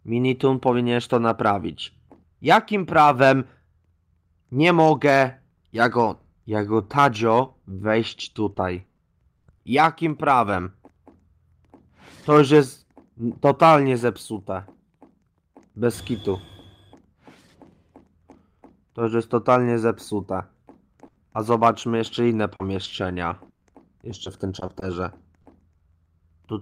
Minitun powinieneś to naprawić. Jakim prawem nie mogę jako, jako Tadzio wejść tutaj? Jakim prawem? To już jest totalnie zepsute. Bez kitu. To już jest totalnie zepsute. A zobaczmy jeszcze inne pomieszczenia. Jeszcze w tym chapterze. Tutaj